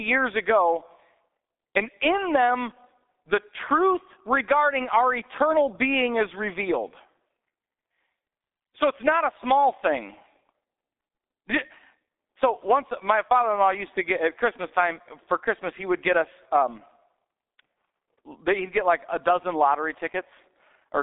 years ago, and in them the truth regarding our eternal being is revealed. So it's not a small thing. So once my father in law used to get at Christmas time, for Christmas, he would get us, um, he'd get like a dozen lottery tickets or